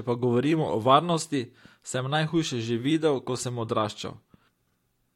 pa govorimo o varnosti, sem najhujše že videl, ko sem odraščal.